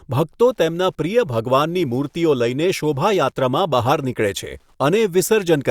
ભક્તો તેમના પ્રિય ભગવાનનની મૂર્તિઓ લઈને શોભાયાત્રામાં બહાર નીકળે છે અને વિસર્જન